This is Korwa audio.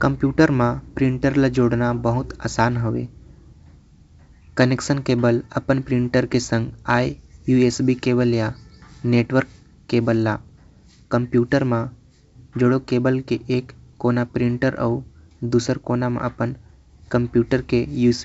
कंप्यूटर म प्रिंटर ल जोड़ना बहुत आसान होथे। पहिले प्रिंटर के केबल मन ल कंप्यूटर म